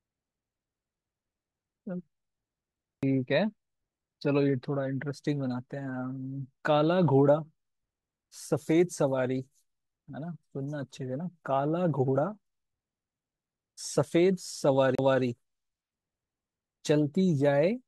चल, ठीक है चलो ये थोड़ा इंटरेस्टिंग बनाते हैं अम, काला घोड़ा सफेद सवारी है ना सुनना अच्छे से ना काला घोड़ा सफेद सवारी चलती जाए